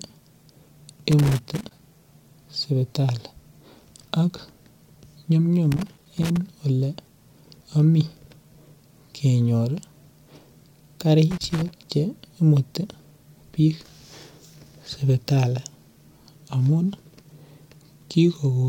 imuti sipitali ak nyumnyum en oleami kenyor karisiek che imuti biik sipitali amun kikokon